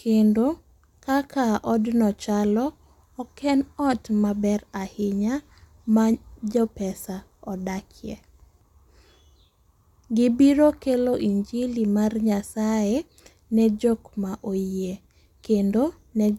kendo kaka odno chalo, ok en ot maber ahinya, ma jopesa odakie. Gibiro kelo injili mar Nyasaye ne jok ma oyie, kendo ne